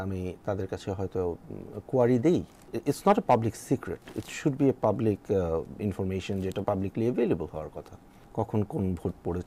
আমি তাদের কাছে হয়তো কোয়ারি দেই it's not a public secret it should be a public information যেটা পাবলিকলি অ্যাভেলেবল হওয়ার কথা কখন কোন ভোট পড়েছে